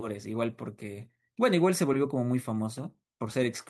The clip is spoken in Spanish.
igual porque, bueno, igual se volvió como muy famoso por ser